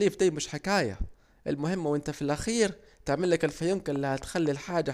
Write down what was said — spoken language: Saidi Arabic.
ده مش حكاية، المهم وانت في الاخير تعمل الفيونكة الي هتخلي الحاجة